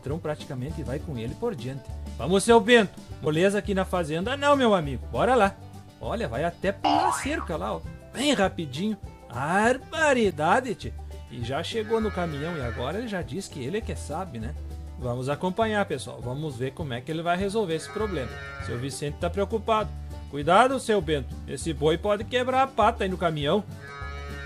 praticamente vai com ele por diante. Vamos, seu Bento! Moleza aqui na fazenda? Não, meu amigo, bora lá! Olha, vai até pular a cerca lá, ó. Bem rapidinho. Barbaridade, tchê. E já chegou no caminhão e agora ele já diz que ele é que sabe, né? Vamos acompanhar, pessoal. Vamos ver como é que ele vai resolver esse problema. Seu Vicente tá preocupado. Cuidado, seu Bento. Esse boi pode quebrar a pata aí no caminhão.